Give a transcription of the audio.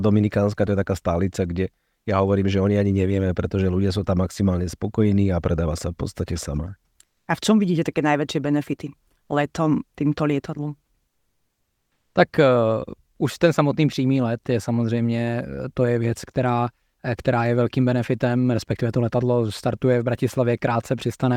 Dominikánska to je taká stálica, kde ja hovorím, že oni ani nevieme, pretože ľudia sú tam maximálne spokojní a predáva sa v podstate sama. A v čom vidíte také najväčšie benefity letom týmto lietadlom? Tak uh, už ten samotný přímý let je samozřejmě, eh, to je věc, která eh, která je velkým benefitem, respektive to letadlo startuje v Bratislavě, krátce přistane